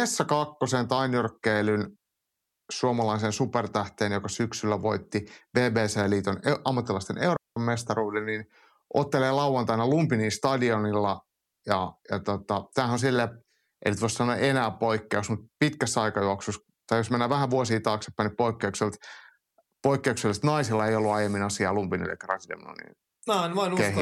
Tessa Kakkosen tainyrkkeilyn suomalaisen supertähteen, joka syksyllä voitti BBC-liiton e- ammattilaisten Euroopan mestaruuden, niin ottelee lauantaina Lumpinin stadionilla. Ja, ja tota, tämähän on sille, ei voi sanoa enää poikkeus, mutta pitkässä aikajuoksussa, tai jos mennään vähän vuosia taaksepäin, niin poikkeukselliset, poikkeukselliset naisilla ei ollut aiemmin asiaa Lumpinille Krasidemonin. No, en vain uskoa